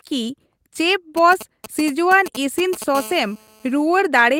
ᱠᱤ ᱪᱮᱯᱷᱵᱚᱥᱥ ᱥᱠᱤᱡᱣᱟᱱ ᱤᱥᱤᱱ ᱥᱚᱥ ᱮᱢ ᱨᱩᱣᱟᱹᱲ